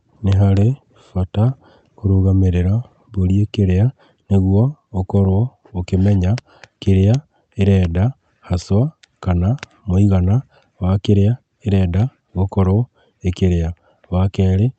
nĩharĩ bata kũrũgamĩrĩra mbũri ĩkĩrĩa, nĩguo gũkorwo ũkimenya kĩrĩa irenda haswa, kana mũigana wa kĩrĩa ĩrenda gũkorwo ĩkĩrĩa. Wa kerĩ,